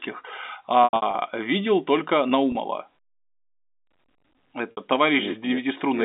русских, а, видел только Наумова. Это товарищ нет, с девятиструнной